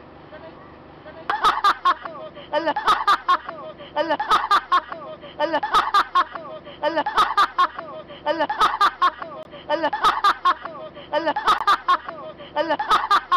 Allah Allah Allah Allah Allah Allah Allah